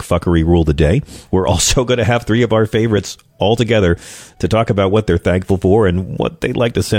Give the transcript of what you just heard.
fuckery rule the day. We're also going to have three of our favorites all together to talk about what they're thankful for and what they'd like to send